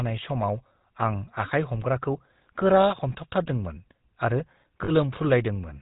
जानाय समाव आं आखाइ हमग्राखौ गोरा हमथाबथारदोंमोन आरो गोलोमफ्रुलायदोंमोन।